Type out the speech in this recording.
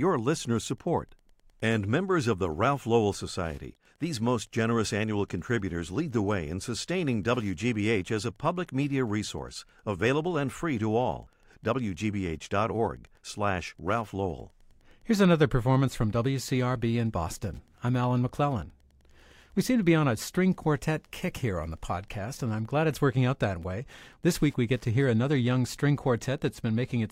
your listener support. And members of the Ralph Lowell Society, these most generous annual contributors lead the way in sustaining WGBH as a public media resource, available and free to all. WGBH.org slash Ralph Lowell. Here's another performance from WCRB in Boston. I'm Alan McLellan. We seem to be on a string quartet kick here on the podcast, and I'm glad it's working out that way. This week we get to hear another young string quartet that's been making its